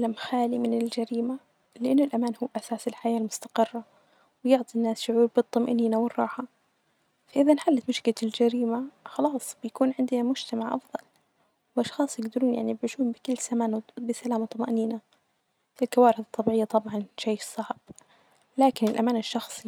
خالي من الجريمة لأنه الأمان هو أساس الحياة المستقرة ويعطي الناس شعور بالطمأنينة والراحة ،فإذا إنحلت مشكلة الجريمة خلاص بيكون عندنا مجتمع أفظل ،وأشخاص يجدرون يعني بيعيشون بكل زمان ،وب- بسلام وطمأنينة ،الكوارث الطبيعية طبعا شيء صعب لكن الأمان الشخصي